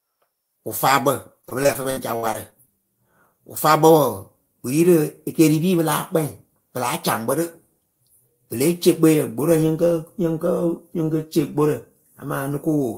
wɨfaakpǝ wǝ́ pɨ lǝ́ǝ fɨ pɨ ŋ caa warǝ wɨfaakpǝ wǝǝ wɨ rirɨ ekeeripi pɨ láa kpɛŋ pɨ láa caŋ kpɨ rɨ pɨ lée ce kpeyǝ nyɨ ŋ kǝ nyɨ ŋ kǝ nyɨ ŋ ke ce gborǝ amaa nɨ ko wo